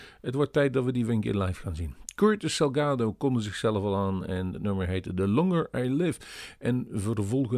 het wordt tijd dat we die weer een keer live gaan zien. Curtis Salgado konden zichzelf al aan en het nummer heette The Longer I Live. En vervolgens